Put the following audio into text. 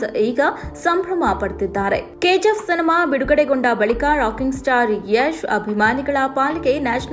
ಈಗ ಸಂಭ್ರಮ ಪಡ್ತಿದ್ದಾರೆ KGF cinema ಬಿಡುಗಡೆಗೊಂಡ ಬಳಿಕ ರಾಕಿಂಗ್ ಸ್ಟಾರ್ ಯಶ್ ಅಭಿಮಾನಿಗಳ ಪಾಲಿಗೆ ನ್ಯಾಷನಲ್